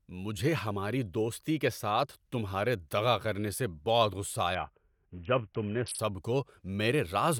مجھے ہماری دوستی کے ساتھ تمہارے دغا کرنے سے بہت غصہ آیا جب تم نے سب کو میرے راز